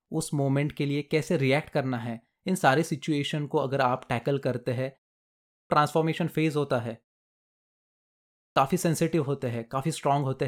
उस मोमेंट के लिए कैसे रिएक्ट करना है इन सारे सिचुएशन को अगर आप टैकल करते हैं ट्रांसफॉर्मेशन फेज होता है काफ़ी सेंसिटिव होते हैं काफ़ी स्ट्रांग होते